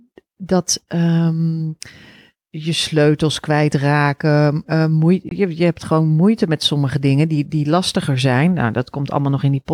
dat ehm, je sleutels kwijtraken, uh, eh, moeite, je, je, hebt gewoon moeite met sommige dingen die, die lastiger zijn. Nou, dat komt allemaal nog in die